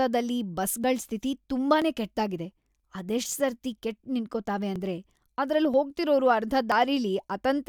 ಬಸ್‌ಗಳ್ ಸ್ಥಿತಿ ತುಂಬಾನೇ ಕೆಟ್ದಾಗಿದೆ! ಅದೆಷ್ಟ್‌ ಸರ್ತಿ ಕೆಟ್‌ ನಿಂತ್ಕೋತಾವೆ ಅಂದ್ರೆ ಅದ್ರಲ್ಲ್ ಹೋಗ್ತಿರೋರು ಅರ್ಧ ದಾರಿಲಿ ಅತಂತ್ರ